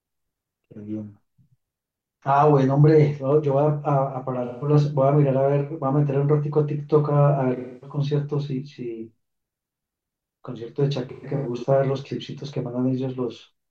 Qué bien. Ah, bueno, hombre. no, yo voy a, a- a pararle bolas. Voy a mirar a ver, voy a meter un ratico a TikTok a, a ver concierto. Si, si, concierto de Shakira, que me gusta ver los clipsitos que mandan ellos los,